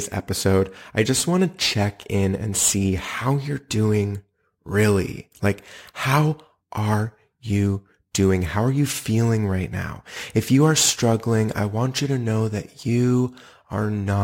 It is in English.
episode, I just want to check in and see how you're doing really. Like, how are you doing? How are you feeling right now? If you are struggling, I want you to know that you are not